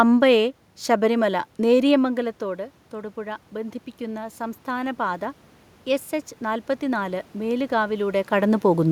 പമ്പ (ശബരിമല)യെ നേരിയമംഗലത്തോട് (തൊടുപുഴ) ബന്ധിപ്പിക്കുന്ന സംസ്ഥാന പാത എസ് എച്ച് നാൽപതിനാല് മേലുകാവിലൂടെ കടന്നുപോകുന്നു.